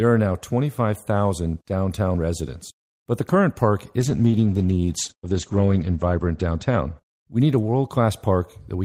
There are now 25,000 downtown residents. But the current park isn't meeting the needs of this growing and vibrant downtown. We need a world class park that we